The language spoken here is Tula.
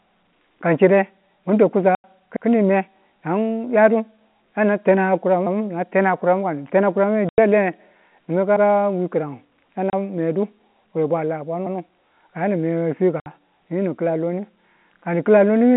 ka ng chire mwa dau kusa ki̱ni me nan yadu yana tene kurangu na tena kurnangu ka ni tena kurangu a le ye yinu ka wi ki̱ranu yana mayadu we bwa la a bwanu ka yani mayewe kayani maye we swika yinu ni ki̱la loni ka ni ki̱la loni ni